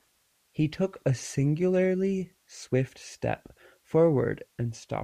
He took a singularly swift step forward and stopped